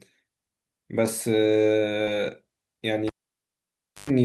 بس آه، يعني